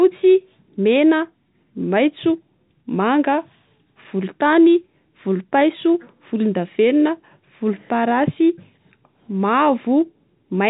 :fotsy, mena, maintso, manga, volotany, volopaiso, volondavenina volomparasy, mavo,